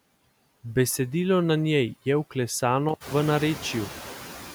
Besedilo na njej je vklesano v narečju.